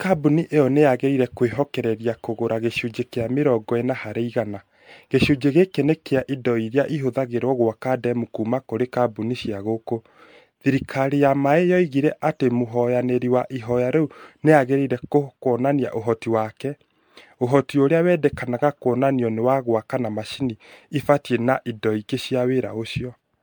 kambuni ĩyo nĩ yaagire kwĩhokereria kũgũra gĩcunjĩ kĩa mĩrongo ĩna harĩ igana. Gĩcunjĩ gĩkĩ nĩ kĩa indo iria ihũthagĩrwo gwaka demu kuuma kũrĩ kambuni cia gũkũ. Thirikari ya maĩ yoigire atĩ mũhoyanĩri wa ihoya rĩu nĩ aagire kuonania ũhoti wake. ũhoti urĩa wendekanaga kuonanio nĩ wa gwaka na macini ibatie na indo ingĩ cia wĩra ũcio.